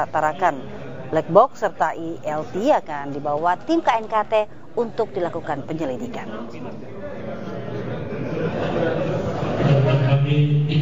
Tarakan Black Box serta ILT e akan dibawa tim KNKT untuk dilakukan penyelidikan. Kami